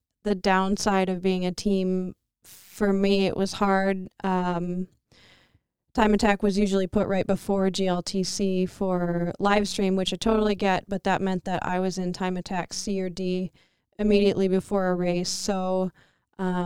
the downside of being a team for me it was hard. Um, Time Attack was usually put right before GLTC for live stream, which I totally get, but that meant that I was in Time Attack C or D immediately before a race. So um,